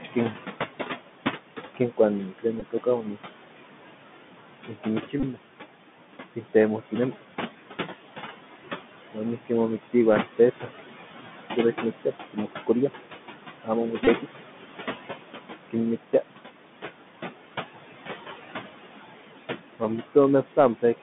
kinkua in tlen itokahuan in kimichinme kin temotinemi huan niki mo miktia ihuan tetzatli debe ki miktia porque mo kokoliaamo amo yek ita kin miktia huan mistonme amo se